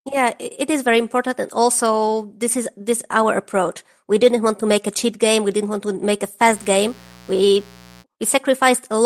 yeah it is very important and also this is this our approach we didn't want to make a cheap game we didn't want to make a fast game we we sacrificed a